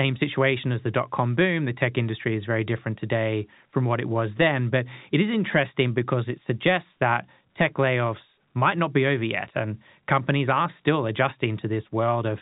same situation as the dot com boom. The tech industry is very different today from what it was then. But it is interesting because it suggests that tech layoffs might not be over yet. And companies are still adjusting to this world of